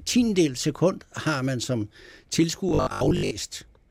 tiendel sekund, har man som tilskuer aflæst